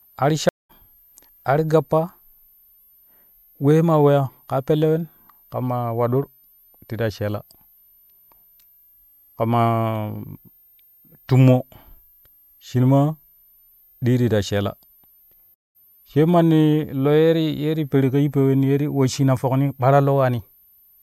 arshau argappa, wee ma weya ka pelle ka maa wadur ti ta sheela ka maa tummo shin maa dii ti ta sheela sai manni loi ye ti peru ka yoppoi wen ye wesshina fokni ɓana lo waani